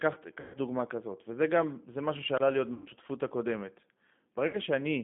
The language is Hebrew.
קח, קח דוגמה כזאת. וזה גם, זה משהו שעלה לי עוד מהשותפות הקודמת. ברגע שאני